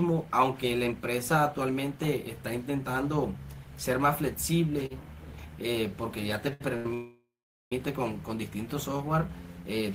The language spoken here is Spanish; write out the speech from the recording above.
aunque la empresa actualmente está intentando ser más flexible, eh, porque ya te permite con, con distintos software eh,